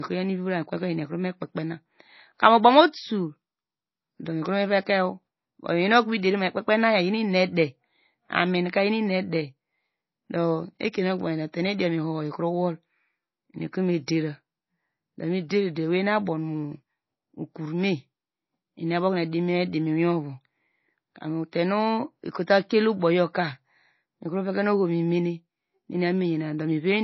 mikro yaw nu ivi vora mikwekoyi eni okrova mepkepkena, kamu ubome utul do mikro miveke do iye okonu mi derima nou ikpepenu ede, aminka yeinum nu ede doekrenu abom mu krome emedimo iwin ovo kamute nu ikroke uboyoka mikro vekenu oho mimeme okonu eni abome yena do